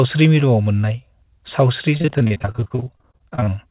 सावस्रि मिरुआव मोन्नाय सावस्रि जोथोननि थाखोखौ आं